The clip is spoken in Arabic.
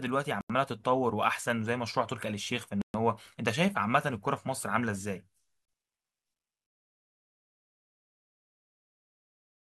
دلوقتي عماله تتطور واحسن زي مشروع تركي آل الشيخ فان هو انت شايف عامه الكوره في مصر عامله ازاي